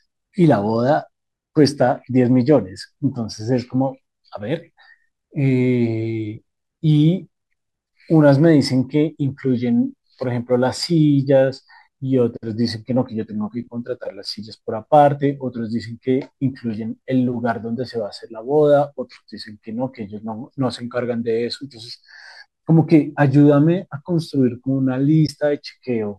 y la boda cuesta 10 millones, entonces es como, a ver, eh, y Unas me dicen que incluyen, por ejemplo, las sillas y otros dicen que no, que yo tengo que contratar las sillas por aparte, otros dicen que incluyen el lugar donde se va a hacer la boda, otros dicen que no, que ellos no, no se encargan de eso. Entonces, como que ayúdame a construir como una lista de chequeo